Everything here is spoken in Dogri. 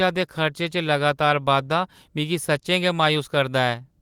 दे खर्चे च लगातार बाद्धा मिगी सच्चें गै मायूस करदा ऐ।